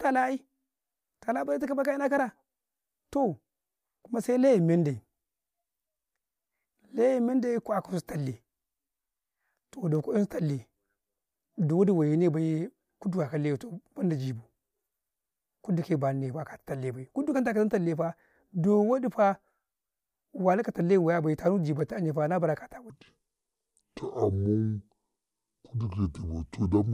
tala bay, tala bay tu ka bay ka ina karaa, toh sai lewai ma men dai, lewai ma mendai ko eh su talleh, toh kwa'yan'su talleh, du wa du wayanne bay, kuduka ka lewai tuku, banda jibau, ku daki ba Nne bay a kata talleh bay, kun du kwanta kau a kata tallefa, do waɗi faa, wayi ka talleh wa ya bay ta ɗu, jibata yee, Na bara kata awa ɗi, toh ammun, kuda kete bay, toh eh kau